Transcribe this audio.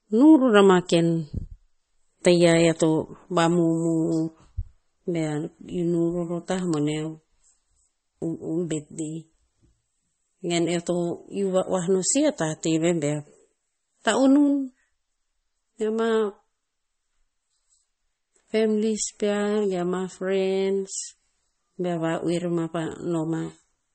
nung ror ama ken tayiah ear to bea iu nung ror o tah boneh o o birthday. Gen eo to iu va'oah no sih, a tate ve bea ta'unun mea ma families pear ge ama friends bea va'oe ro ma pa noma